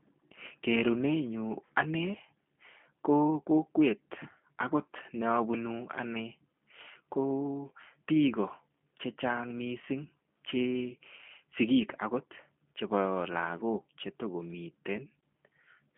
kerune nyu ane ko kokwet akot neabunu ane ko biko che chang mising che sikiik akot chebo lakok chetokomiten